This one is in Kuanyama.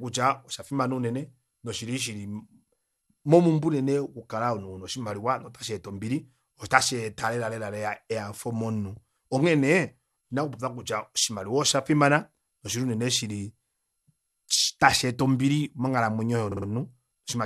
kutya osha fimana unene noshili shili momumbwe unene okukala omunhu una oshimaliwa notasheeta ombili ota sheeta lela lela ehafo momunhu onghee nee ondina okupopya kutya oshimaliwa osha fimana noshili unene shili tasheeta ombili monghalamwenyo yomunhu oshinima